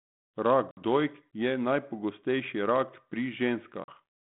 Rak dojk je najpogostejši rak pri ženskah.